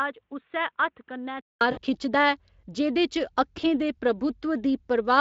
अंदाज उस्सै हत्थ कन्नै तार खिचदा ऐ जेह्‌‌‌दे च अक्खें दे प्रभुत्व दी परवाह्‌‌